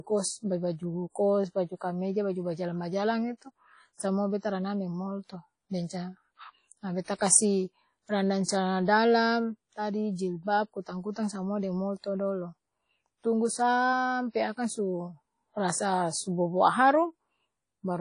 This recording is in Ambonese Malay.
kos, ba baju kos, baju kameja, baju bajalang-bajalang itu, samua beta randam deng molto, deng ca ha beta kasi randang calana dalam tadi, jilbab, kutang-kutang samua deng molto dolo, tunggu saaampe akang su rasa su bobou harum, baru